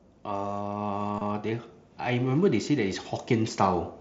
uhh they I remember they say that it's hokkien style